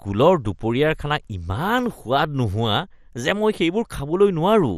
স্কুলৰ দুপৰীয়াৰ খানা ইমান সোৱাদ নোহোৱা যে মই সেইবোৰ খাবলৈ নোৱাৰো।